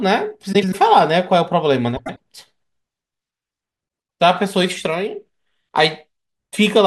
né? Não precisa nem falar, né? Qual é o problema, né? Tá uma pessoa estranha, aí fica